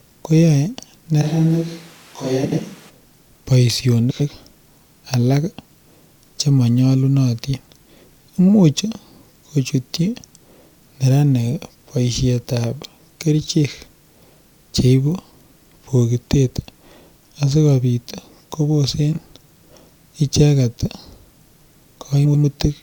koyoei neranik koyait boishonik alak chemanyolunotin muuch kochutchin neranik boishetab kerichek cheibu bokitet asikobit kobosen icheget kaimutik